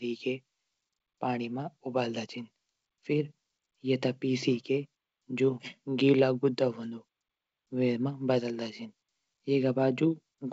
कैरी की पाणी मा उबलदा छन फिर ऐथे पीसी की जू गीला गुद्द्दा हूंदू। वे मा बदलदा छिन। वेक बाद जू गिला